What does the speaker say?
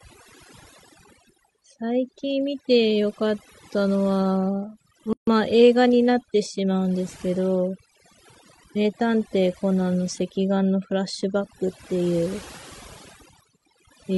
最近見てよかったのは、まあ映画になってしまうんですけど、名探偵コナンの赤眼のフラッシュバックっていう映